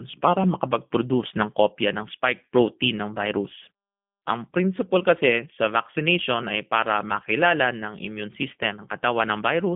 para makapag-produce ng kopya ng spike protein ng virus. Ang principle kasi sa vaccination ay para makilala ng immune system ang katawan ng virus